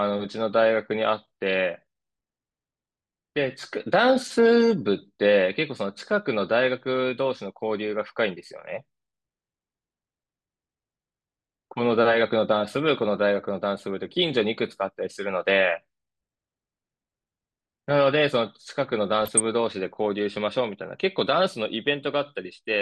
あの、うちの大学にあって、で、つく、ダンス部って結構その近くの大学同士の交流が深いんですよね。この大学のダンス部、この大学のダンス部と近所にいくつかあったりするので、なので、その近くのダンス部同士で交流しましょうみたいな、結構ダンスのイベントがあったりして、